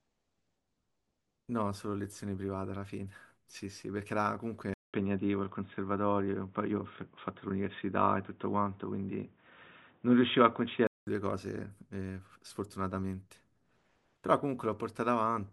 No, solo lezioni private alla fine. Sì, sì, perché era comunque impegnativo il conservatorio, e poi io ho f- ho fatto l'università e tutto quanto, quindi non riuscivo a conciliare le due cose, eh, sfortunatamente. Però comunque l'ho portata avanti,